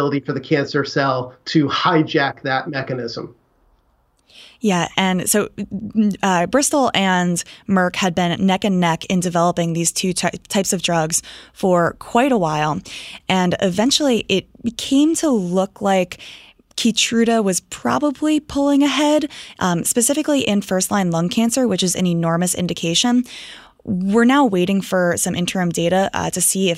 ability for the cancer cell to hijack that mechanism. Yeah, and so mm, uh, Bristol and Merck had been neck and neck in developing these two ty- types of drugs for quite a while. And eventually it came to look like Keytruda was probably pulling ahead, um, specifically in first line lung cancer, which is an enormous indication. We're now waiting for some interim data uh, to see if